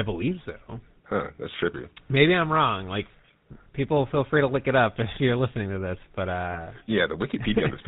believe so. Huh, that's trippy. Maybe I'm wrong. Like people feel free to look it up if you're listening to this. But uh... yeah, the Wikipedia on this